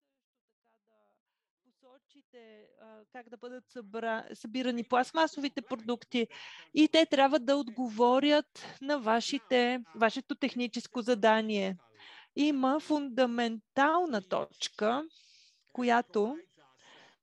също така да посочите а, как да бъдат събра, събирани пластмасовите продукти и те трябва да отговорят на вашите, вашето техническо задание. Има фундаментална точка, която